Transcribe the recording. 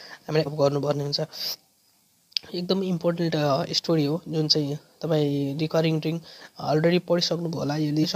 हामीलाई इन्टअप गर्नुपर्ने हुन्छ एकदमै इम्पोर्टेन्ट स्टोरी हो जुन चाहिँ तपाईँ रिकरिङ ड्रिङ अलरेडी पढिसक्नुभयो होला यदि पढिसक्नु